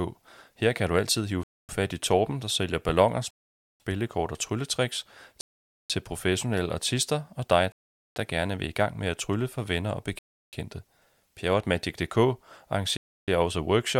Her kan du altid hive fat i Torben, der sælger ballonger, spillekort og trylletricks til professionelle artister og dig, der gerne vil i gang med at trylle for venner og bekendte. Pjerrotmagic.dk arrangerer også workshops,